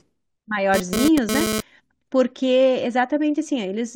maiorzinhos, né? Porque exatamente assim, ó, eles